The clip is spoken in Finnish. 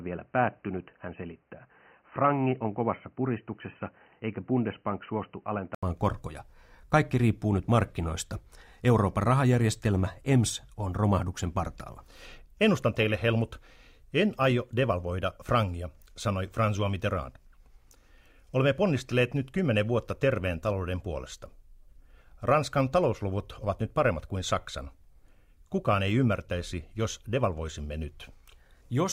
vielä päättynyt, hän selittää – Frangi on kovassa puristuksessa, eikä Bundesbank suostu alentamaan korkoja. Kaikki riippuu nyt markkinoista. Euroopan rahajärjestelmä EMS on romahduksen partaalla. Ennustan teille, Helmut. En aio devalvoida frangia, sanoi François Mitterrand. Olemme ponnistelleet nyt kymmenen vuotta terveen talouden puolesta. Ranskan talousluvut ovat nyt paremmat kuin Saksan. Kukaan ei ymmärtäisi, jos devalvoisimme nyt. Jos